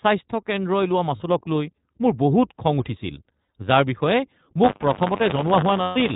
স্বাস্থ্য কেন্দ্ৰই লোৱা মাচুলকলৈ মোৰ বহুত খং উঠিছিল যাৰ বিষয়ে মোক প্ৰথমতে জনোৱা হোৱা নাছিল।